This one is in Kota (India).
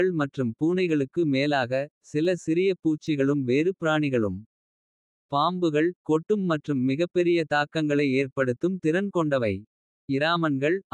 மற்றும் பூனைகளுக்கு மேலாக. சில சிறிய பூச்சிகளும் வேறு பிராணிகளும். பாம்புகள் கொட்டும் மற்றும் மிகப்பெரிய. தாக்கங்களை ஏற்படுத்தும் திறன் கொண்டவை. இராமன்கள்